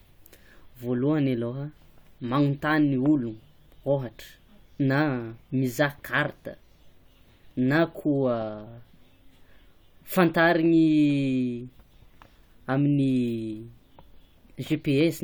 voalohany alôha magnontany ny ologno ohatra na mizaha karta na koa fantariny amin'ny GPS